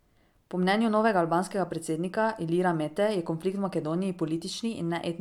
Po mnenju novega albanskega predsednika Ilira Mete je konflikt v Makedoniji politični in ne